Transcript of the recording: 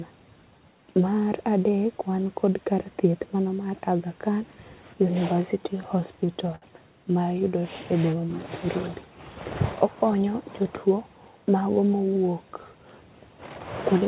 Mar adek wan kod kar thieth mano mar Agha Khan University Hospital mayudore e boma mar Nairobi. Okonyo jotuo mago mowuok kuonde